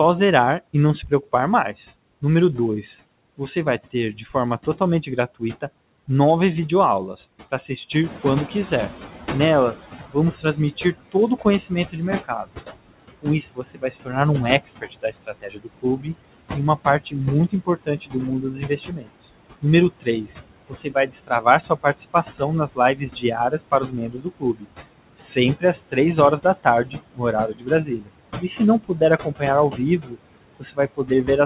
zerar e não se preocupar mais. Número 2. Você vai ter de forma totalmente gratuita nove videoaulas para assistir quando quiser. Nelas, vamos transmitir todo o conhecimento de mercado com isso, você vai se tornar um expert da estratégia do clube e uma parte muito importante do mundo dos investimentos. Número 3. Você vai destravar sua participação nas lives diárias para os membros do clube, sempre às 3 horas da tarde, no horário de Brasília. E se não puder acompanhar ao vivo, você vai poder ver as